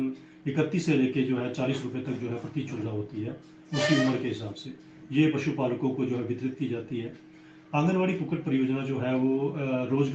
इकतीस से लेके जो है चालीस रुपये तक जो है प्रति चूजा होती है उसकी उम्र के हिसाब से ये पशुपालकों को जो है वितरित की जाती है आंगनवाड़ी कुकट परियोजना जो है वो रोजगार